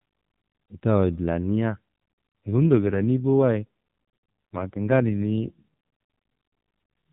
Kitawuwa lannia ngundo krani bowo wayi ma kingallin niyi.